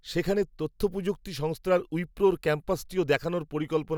সেখানে তথ্যপ্রযুক্তি সংস্থার উইপ্রোর ক্যাম্পাসটিও দেখানোর পরিকল্পনা